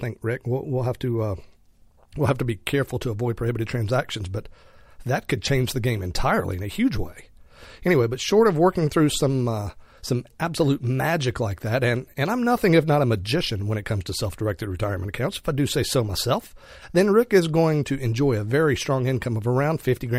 think, Rick. We'll, we'll have to uh, we'll have to be careful to avoid prohibited transactions, but that could change the game entirely in a huge way. Anyway, but short of working through some uh, some absolute magic like that. And, and I'm nothing if not a magician when it comes to self directed retirement accounts, if I do say so myself. Then Rick is going to enjoy a very strong income of around 50 grand